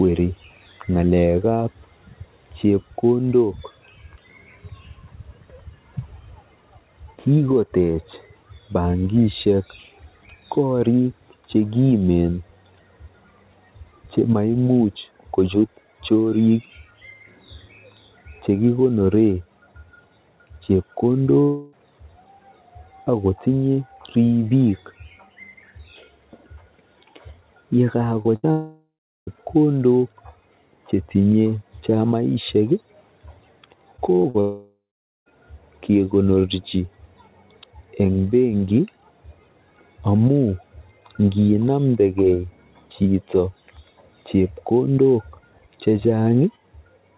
ng'alekab chepkondok. Kikotech bankisiek koriik chekimen chemaimuch kochut choorik akotinye ribiik. Yekakochang'a chepkondok chetinye chamaisiek kokoikoi kekonorchi eng benki amu nginamndekei chito chepkondok chechang